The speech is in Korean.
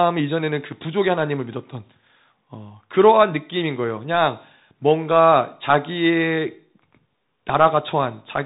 이전에는 그 부족의 하나님을 믿었던 어, 그러한 느낌인 거예요. 그냥 뭔가 자기의 나라가 처한